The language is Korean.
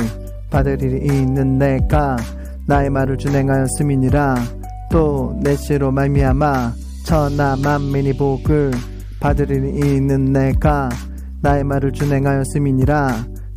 받을 일이 있는 내가 나의 말을 준행하였음이니라 또 내시로 말미암아 천남 만민이 복을 받을 일이 있는 내가 나의 말을 준행하였음이니라